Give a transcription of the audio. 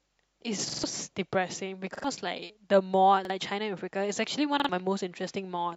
it's so so depressing because like the mod like China and Africa it's actually one of my most interesting mods